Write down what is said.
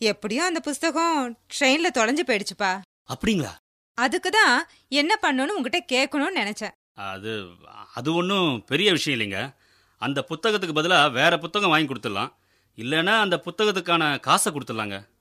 எப்படியும் அந்த புஸ்தகம் ட்ரெயின்ல தொலைஞ்சு போயிடுச்சுப்பா அப்படிங்களா அதுக்கு தான் என்ன பண்ணணும்னு உங்ககிட்ட கேட்கணும்னு நினைச்சேன் அது அது ஒன்றும் பெரிய விஷயம் இல்லைங்க அந்த புத்தகத்துக்கு பதிலாக வேற புத்தகம் வாங்கி கொடுத்துடலாம் இல்லைன்னா அந்த புத்தகத்துக்கான காசை கொடுத்துடலாங்க